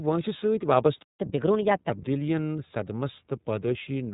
وٲنٛسہِ سٕتۍ وابسطہٕ بِگرن یا تبدیلین صدمس تہٕ پٲدٲیشی